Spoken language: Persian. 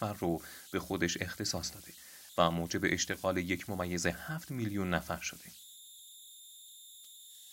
رو به خودش اختصاص داده و موجب اشتغال یک ممیز 7 میلیون نفر شده.